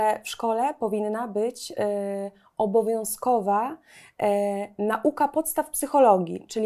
że w szkole powinna być y, obowiązkowa e, nauka podstaw psychologii, czyli